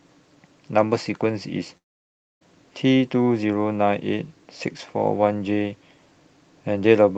Number sequence IS T two Zero nine eight six four one J and Date of